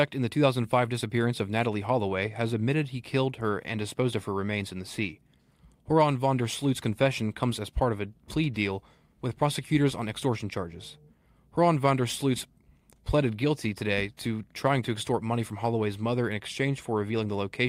in the 2005 disappearance of Natalee Holloway has admitted he killed her and disposed of her remains in the sea. Horan van der Sloot's confession comes as part of a plea deal with prosecutors on extortion charges. Horan van der Sloot's pleaded guilty today to trying to extort money from Holloway's mother in exchange for revealing the location